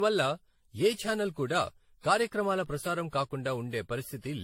దీనివల్ల ఏ ఛానల్ కూడా కార్యక్రమాలు ప్రసారం కాకుండా ఉండే పరిస్థితి